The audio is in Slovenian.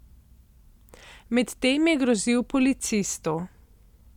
Med tem je grozil policistu.